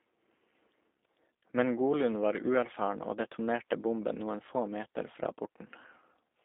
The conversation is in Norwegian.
Men Golun var uerfaren og detonerte bomben noen få meter fra porten.